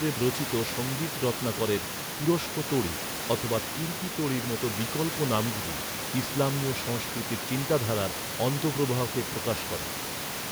রচিত সঙ্গীত রত্নাকরের তুরুষ্ক তোড়ি অথবা 'তুর্কি তোড়ি'র মতো বিকল্প নামগুলি, ইসলামীয় সংস্কৃতির চিন্তাধারার অন্তঃপ্রবাহকে প্রকাশ করে।